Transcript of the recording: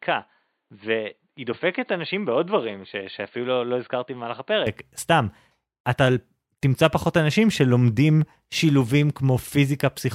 ו... היא דופקת אנשים בעוד דברים ש, שאפילו לא, לא הזכרתי במהלך הפרק. סתם, אתה תמצא פחות אנשים שלומדים שילובים כמו פיזיקה,